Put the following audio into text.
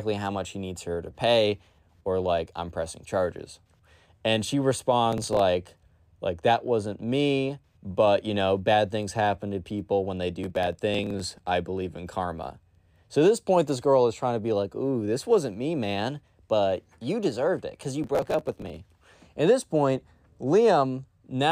how much he needs her to pay or like I'm pressing charges. And she responds like like that wasn't me, but you know, bad things happen to people when they do bad things. I believe in karma. So at this point this girl is trying to be like, "Ooh, this wasn't me, man, but you deserved it cuz you broke up with me." At this point, Liam now